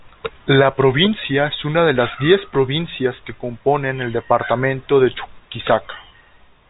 La provincia es una de las diez provincias que componen el departamento de Chuquisaca.